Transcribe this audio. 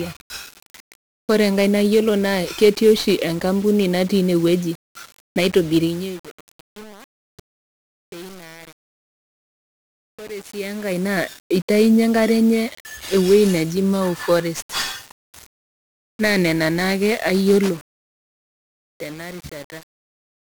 Ore enkai nayioulo naa ketii oshi enkampuni natii inewueji naitobirunyeki ositima te Ina aare. Ore sii enkai naa eitayunye enkare enye ewueji naji mau forest. Naa Nena naake ayiolo tena rishata.